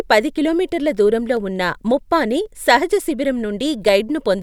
పది కిలోమీటర్ల దూరంలో ఉన్న ముప్పానే సహజ శిబిరం నుండి గైడ్ను